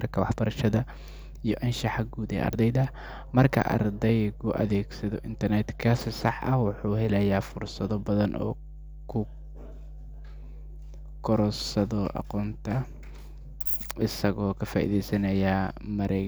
waxbarashada iyo anshaxa guud ee ardayga. Marka ardaygu adeegsado internet-ka si sax ah, wuxuu helayaa fursado badan oo uu ku korodhsado aqoonta, isagoo ka faa’iidaysanaya